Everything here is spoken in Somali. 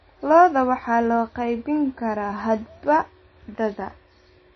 Lo'da waxaa loo qaybin karaa hadba da'da.